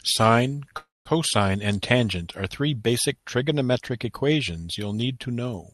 Sine, cosine and tangent are three basic trigonometric equations you'll need to know.